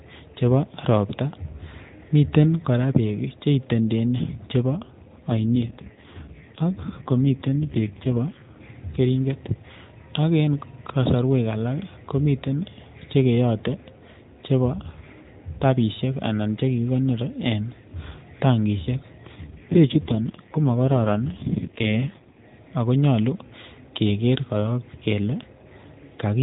chebo Ropta miten kora bek Che itendene chebo oinet ak komiten bek chebo keringet ak en kasarwek alak komiten Che keyote chebo tapisiek anan Che kikonor en tankisiek bechuto ko Ma kororon keye ako nyolu keger korok kele